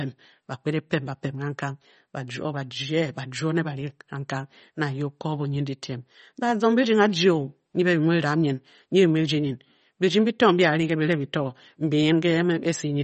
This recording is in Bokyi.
pem ba kped e-pem ba pem kang kang, ba juo, ba jye ba juo, ne ba ri kang kang nang ye o- ko bunyin dyitiem Nu a zong birding ayie o, nyi be bi mu biram nyin, nyi bi mu rdi nyin, birding bi to, a a ri ke bi ré bi to mbyi nyin ke ese nyi